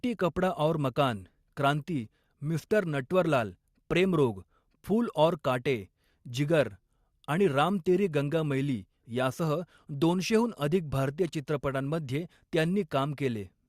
कपडा और मकान, क्रांती, मिस्टर नटवरलाल, प्रेम रोग, फूल और कांटे, जिगर आणि राम तेरी गंगा मैली यासह दोनशेहून अधिक भारतीय चित्रपटांमध्ये त्यांनी काम केले.